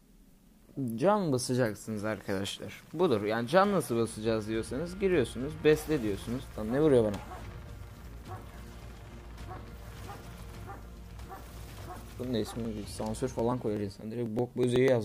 Can basacaksınız arkadaşlar. Budur. Yani can nasıl basacağız diyorsanız giriyorsunuz. Besle diyorsunuz. Tam ne vuruyor bana? Bunun da ismini bir sansür falan koyar insan. Hani direkt bok böceği